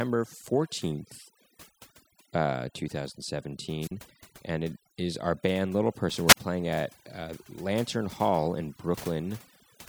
14th, uh, 2017. And it is our band Little Person. playing at uh, Lantern Hall in Brooklyn,